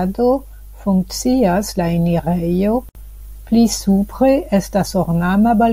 funkcias la enirejo, pli supre estas ornama